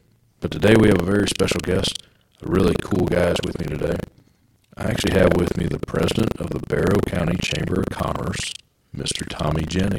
But today we have a very special guest. A really cool guy is with me today. I actually have with me the president of the Barrow County Chamber of Commerce, Mr. Tommy Jennings.